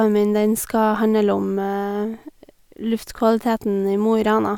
min, den skal handle om luftkvaliteten i Mo i Rana.